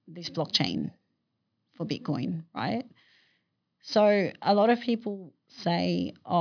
this blockchain for Bitcoin, right? So a lot of people say,